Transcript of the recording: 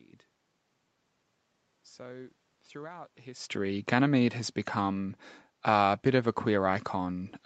greed. So throughout history, Ganymede has become a bit of a queer icon.